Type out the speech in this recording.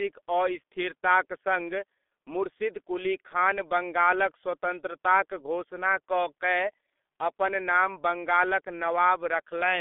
अस्थिरताक सङ्ग, मुर्शिद कुली खान बङ्गालक स्वतन्त्रताक घोषणा कऽ कए अपन नाम बङ्गालक नवाब रखलनि।